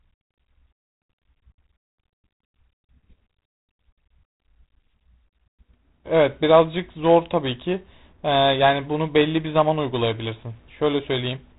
Evet birazcık zor tabii ki. Eee, yani bunu belli bir zaman uygulayabilirsin. Şöyle söyleyeyim.